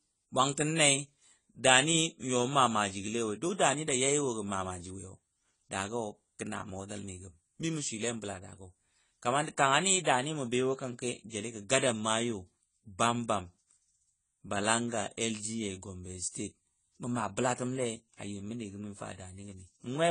bwang tən nai. dani mə you mə maaji gə le woi dani ja yaiwo gən maa maaji woi to gə na mugo nelmi gəm mi mə swi lle bə dago kamar dani mə bewo kanki da jale gadamayo bambam Balanga L G A Gombe state nebni